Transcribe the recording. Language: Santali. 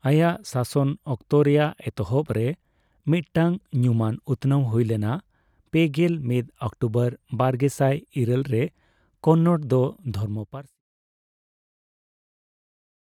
ᱟᱭᱟᱜ ᱥᱟᱥᱚᱱ ᱚᱠᱛᱚ ᱨᱮᱭᱟᱜ ᱮᱛᱚᱦᱚᱵ ᱨᱮ ᱢᱤᱫᱴᱟᱝ ᱧᱩᱢᱟᱱ ᱩᱛᱱᱟᱹᱣ ᱦᱳᱭ ᱞᱮᱱᱟ, ᱯᱮᱜᱮᱞ ᱢᱤᱫ ᱚᱠᱴᱳᱵᱚᱨ ᱵᱟᱨᱜᱮᱥᱟᱭ ᱤᱨᱟᱹᱞ ᱨᱮ, ᱠᱚᱱᱱᱚᱲ ᱫᱚ ᱫᱷᱚᱨᱚᱢ ᱯᱟᱹᱨᱥᱤ ᱨᱮᱭᱟᱜ ᱢᱟᱹᱱᱮ ᱮᱢᱟᱜ ᱛᱟᱦᱮᱸᱫ